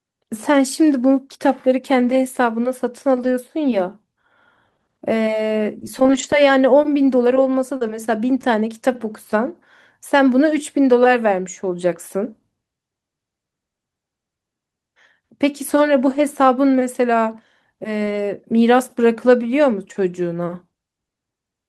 sen şimdi bu kitapları kendi hesabına satın alıyorsun ya. Ee, sonuçta yani on bin dolar olmasa da mesela bin tane kitap okusan sen buna üç bin dolar vermiş olacaksın. Peki sonra bu hesabın mesela e, miras bırakılabiliyor mu çocuğuna?